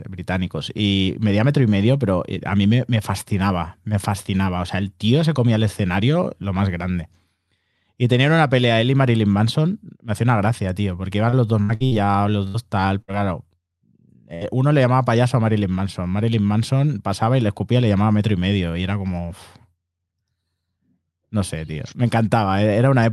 británicos. Y metro y medio, pero eh, a mí me, fascinaba, me fascinaba. O sea, el tío se comía el escenario lo más grande. Y tenían una pelea él y Marilyn Manson, me hacía una gracia, tío, porque iban los dos maquillados, los dos tal, pero claro, eh, uno le llamaba payaso a Marilyn Manson, Marilyn Manson pasaba y le escupía, le llamaba metro y medio, y era como... No sé, tío. Me encantaba. E-, era una